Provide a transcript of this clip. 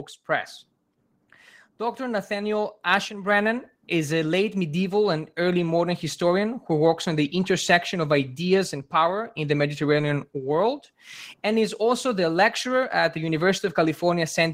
Oaks Press. Dr. Nathanael Aschenbrenner is a late medieval and early modern historian who works on the intersection of ideas and power in the Mediterranean world, and is also the lecturer at the University of California, San